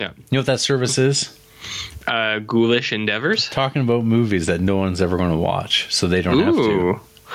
Yeah. You know what that service is? Uh, ghoulish endeavors. Talking about movies that no one's ever going to watch, so they don't Ooh. have to.